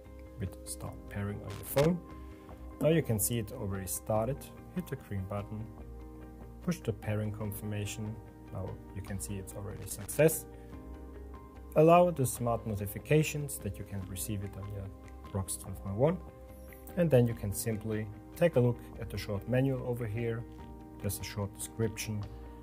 with Start Pairing on your phone now you can see it already started, hit the green button, push the pairing confirmation, now you can see it's already success. Allow the smart notifications that you can receive it on your ROX 12.1 and then you can simply take a look at the short manual over here. There's a short description